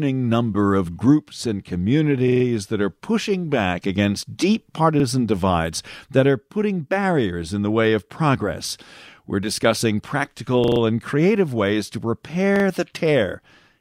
number of groups and communities that are pushing back against deep partisan divides that are putting barriers in the way of progress. We're discussing practical and creative ways to repair the tear